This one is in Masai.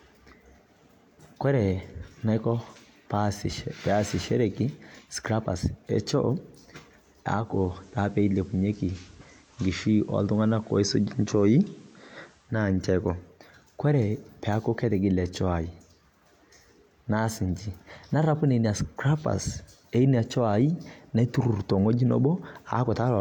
Kore naiko paasish paasishereki scrappers e choo aaku taa pilepunyieki nkishui oltung'anak oisuj inchoi naanji aiko kore peeku ketigile choo ai naas inji narapu nenia scrappers enia choo ai naiturrur tong'ueji nebo aaku taa